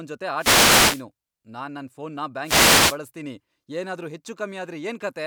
ಜೊತೆ ಆಟ ಆಡ್ಬೇಡ ನೀನು. ನಾನ್ ನನ್ ಫೋನ್ನ ಬ್ಯಾಂಕಿಂಗ್ಗೆಲ್ಲ ಬಳಸ್ತೀನಿ. ಏನಾದ್ರೂ ಹೆಚ್ಚೂಕಮ್ಮಿ ಆದ್ರೆ ಏನ್ಕಥೆ!